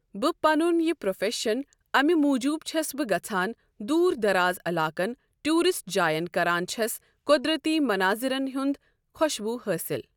بہٕ پَنُن یہِ پروفیٚشن اَمہِ موجوٗب چھَس بہٕ گژھان دوٗر دَارازعلاقَن ٹوٗرِسٹ جاین کران چھَس قُۄدرَتی مَنازِرَن ہُنٛد خوشبوٗ حٲصِل۔